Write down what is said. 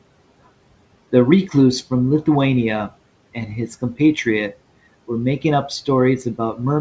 The recluse from Lithuania and his compatriot were making up stories about